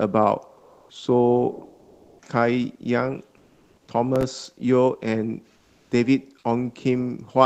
about Soh Kay Yang Thomas Yeo and David Ong Kim Huat